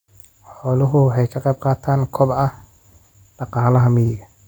Xooluhu waxay ka qaybqaataan kobaca dhaqaalaha miyiga.